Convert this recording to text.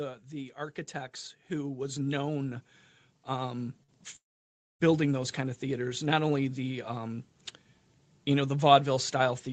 the the architects who was known um, building those kind of theaters, not only the um, you know the vaudeville style